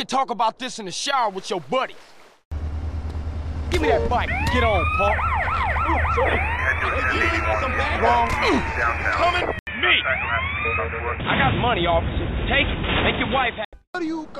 talk about this in the shower with your buddy. Give me that bike. Get on, punk. Ooh, Wrong. Coming with me. I got money, officer. Take it. Make your wife happy. Where do you